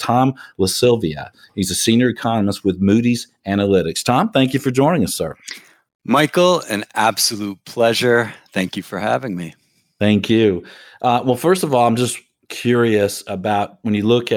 Tom LaSalvia. He's a senior economist with Moody's Analytics. Tom, thank you for joining us, sir. Michael, an absolute pleasure. Thank you for having me. Thank you. Uh, well, first of all, I'm just curious about when you look